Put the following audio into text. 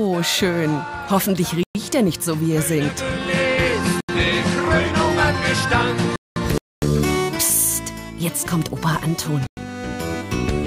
schön. Hoffentlich riecht er nicht so, wie er singt. Psst, jetzt kommt Opa Anton.